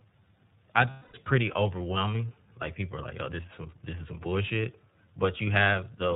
I pretty overwhelming. Like people are like, "Oh, this is some this is some bullshit." But you have those